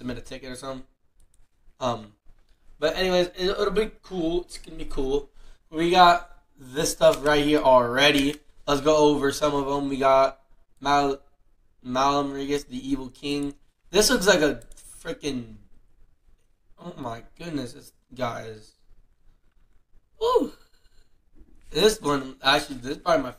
submit a ticket or something. Um, but anyways, it, it'll be cool. It's gonna be cool. We got this stuff right here already. Let's go over some of them. We got Mal, Malum Regis, the Evil King. This looks like a freaking. Oh my goodness, this guy is. Woo! This one actually, this is probably my